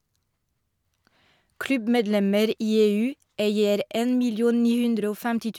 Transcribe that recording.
Klubbmedlemmer i EU eier 1 950